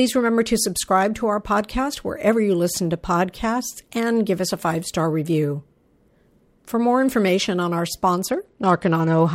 please remember to subscribe to our podcast wherever you listen to podcasts and give us a five star review. For more information on our sponsor, Narconon